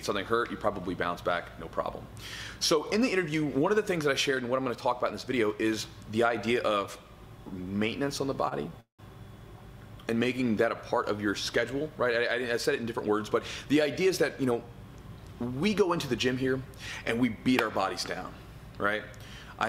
something hurt, you probably bounce back, no problem. So in the interview, one of the things that I shared and what I'm going to talk about in this video is the idea of maintenance on the body and making that a part of your schedule, right? I, I, I said it in different words, but the idea is that, you know, we go into the gym here and we beat our bodies down, right? I